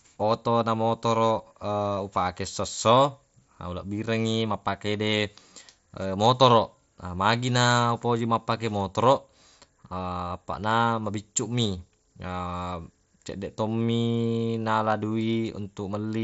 oto na motoroq upake essosso ulebbirengngi mappakede motoroq. Magi na upoji mappake motoroq, apaqna mabiccuq mi na ceddeq tommi nala dui untuq